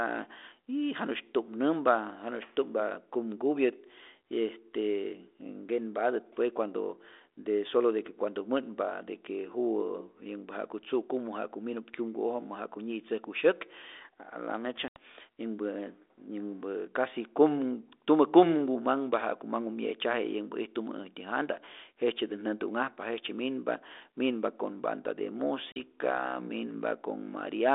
jiii janu'sy tu'mnämpa, janu'sh tu'mpa kumkupyä't, este nkenpatät pue cuando de solo de que cuando mä'nhpa de que juwä yänhpä ja'ku tzu'kumu ja'ku minu'p kyumku'ojmä ja'ku nyi'tzäjku syäk, a la mecha' yänhpä yänhpä kasi kum tumä kumku manhpa ja'ku manhu mye'tzyaje, yänhpä ijtumä äjtyä janta jejtzyetät nä'tu'nhajpa, jejtzye minpa, minpa con banda de música, minpa con